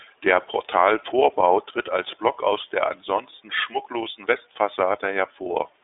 Der Portalvorbau tritt als Block aus der ansonsten schmucklosen Westfassade hervor.